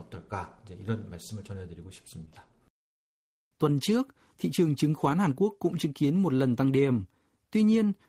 어떨까 이제 이런 말씀을 전해드리고 싶습니다. Tuần trước, thị trường chứng khoán Hàn Quốc cũng chứng kiến một lần tăng điểm. Tuy nhiên,